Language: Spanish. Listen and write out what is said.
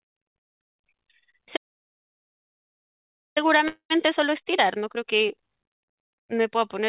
Seguramente solo estirar, no creo que me puedo poner